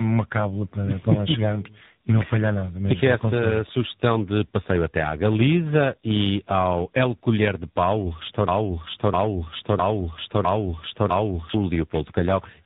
uma cábula para, para lá chegarmos e não falhar nada. Mas Fica essa consegue. sugestão de passeio até à Galiza e ao El Colher de Pau, o restaurante o Leopoldo Calhau,